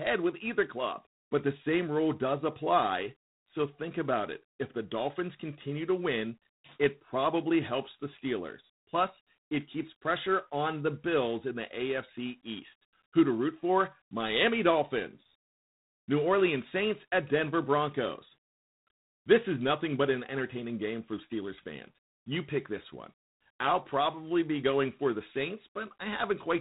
head with either club. But the same rule does apply. So think about it. If the Dolphins continue to win, it probably helps the Steelers. Plus, it keeps pressure on the Bills in the AFC East. Who to root for? Miami Dolphins. New Orleans Saints at Denver Broncos. This is nothing but an entertaining game for Steelers fans. You pick this one. I'll probably be going for the Saints, but I haven't quite